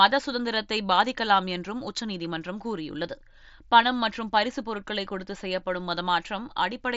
மத சுதந்திரத்தை பாதிக்கலாம் என்றும் உச்சநீதிமன்றம் கூறியுள்ளது பணம் மற்றும் பரிசு பொருட்களை கொடுத்து செய்யப்படும் மதமாற்றம் அடிப்படை